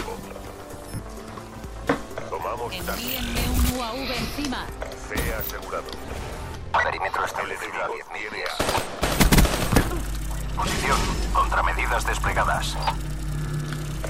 contramedidas desplegadas.